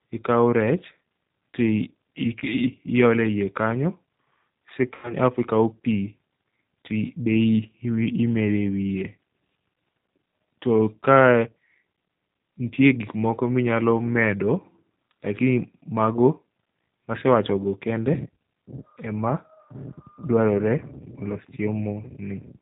ikawo rech to iolo e iye kanyo. Kise kanyo alaf ikawo pi be imede wiye. To ka ntie gik moko minyalo medo, lakini mago masewachogo kende ema dwarore olos chiemo ni.